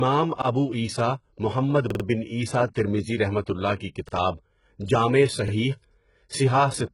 امام ابو عیسیٰ محمد بن عیسیٰ ترمذیؒ کی کتاب جامع صحیح، صِحاح سِتَّہ